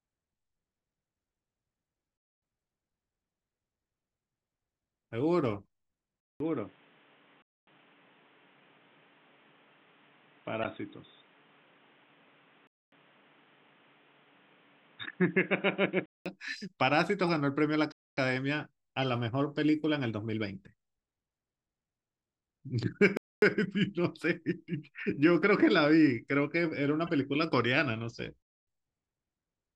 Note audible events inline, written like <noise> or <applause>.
Seguro, seguro, Parásitos. <laughs> Parásitos ganó el premio de la Academia a la mejor película en el 2020. <laughs> No sé, yo creo que la vi, creo que era una película coreana, no sé,